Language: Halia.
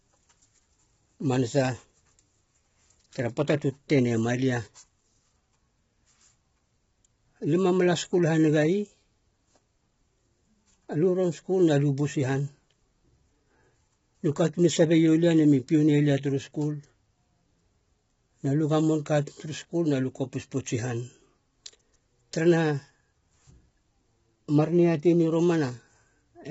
Manasa, tara poata tu tetenei ma lia, aliu ma mala skul hanigai. Alia u ron skul na lia u busi han nu katuun i sabeio lia ne mi piou nai lia turu skul na lia u gamon ka tuun turu skul na lia u kopis pouts i han. Taranaha, a mar niatei ni romana e